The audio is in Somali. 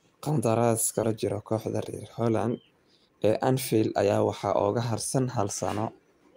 Qandaraaska kula jiro kooxda reer Holland ee Anfield ayaa waxaa uga harsan hal sano.